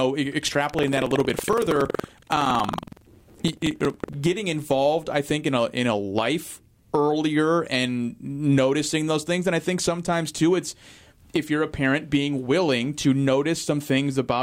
know extrapolating that a little bit further um, getting involved i think in a in a life earlier and noticing those things and i think sometimes too it's if you're a parent being willing to notice some things about